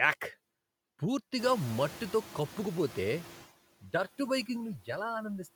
యాక్. పూర్తిగా మట్టితో కప్పుకుపోతే, డర్ట్ బైకింగ్ను ఎలా ఆనందిస్తావు?